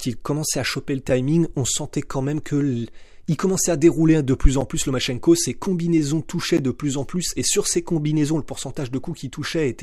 il commençait à choper le timing, on sentait quand même que il commençait à dérouler de plus en plus le machenko Ses combinaisons touchaient de plus en plus et sur ces combinaisons, le pourcentage de coups qui touchait